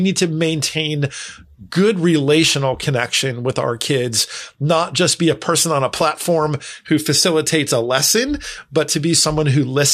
need to maintain good relational connection with our kids, not just be a person on a platform who facilitates a lesson, but to be someone who